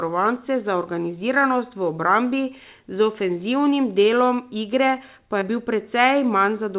varovance za organiziranost v obrambi, z ofenzivnim delom igre pa je bil precej manj